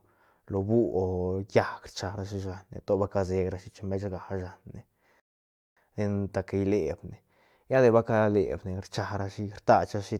lo bú o llaäc rcha rashi shanne to ba casec rashi chenga shanne ten ta que liebne lla de ba calebne rcha rashi rtach rashi